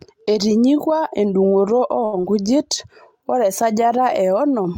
etinyikua endungoto oo nkujit (ore esajata e onom